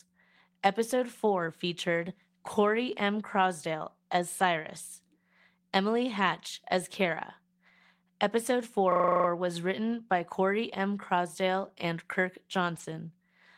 Episode 4 featured Corey M. Crosdale as Cyrus, Emily Hatch as Kara. Episode 4 was written by Corey M. Crosdale and Kirk Johnson.